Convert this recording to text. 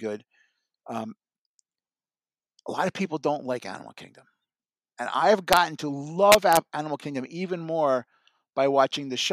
good. Um, a lot of people don't like Animal Kingdom, and I have gotten to love Animal Kingdom even more by watching the